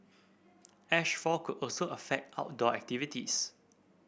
ash fall could also affect outdoor activities